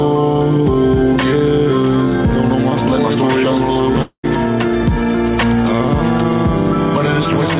unfold. Yeah, don't know why. Let my story unfold, man. Uh, but it is twisted